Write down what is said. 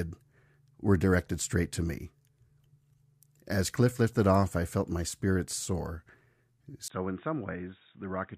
were directed straight to me. As Cliff lifted off, I felt my spirits soar. So, in some ways, the Rocketeer